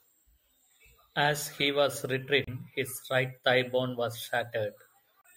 As he was retreating, his right thigh bone was shattered.